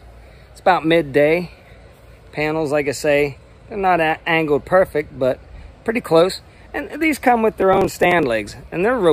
It's about midday. Panels, like I say, they're not angled perfect, but pretty close. And these come with their own stand legs, and they're